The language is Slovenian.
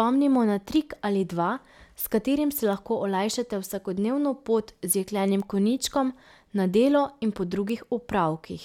spomnimo na trik ali dva, s katerim si lahko olajšate vsakodnevno pot z jeklenim konjičkom na delo in po drugih opravkih.